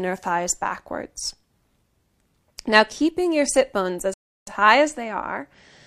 thighs backwards. Now, keeping your sit bones as high as they are,